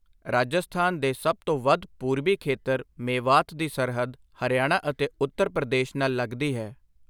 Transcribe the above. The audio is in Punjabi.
ਰਾਜਸਥਾਨ ਦੇ ਸਭ ਤੋਂ ਵੱਧ ਪੂਰਬੀ ਖੇਤਰ ਮੇਵਾਤ ਦੀ ਸਰਹੱਦ ਹਰਿਆਣਾ ਅਤੇ ਉੱਤਰ ਪ੍ਰਦੇਸ਼ ਨਾਲ ਲੱਗਦੀ ਹੈ।